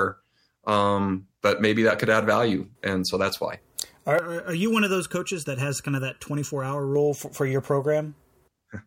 um, that maybe that could add value. And so that's why. Are, are, are you one of those coaches that has kind of that 24 hour rule for, for, your program?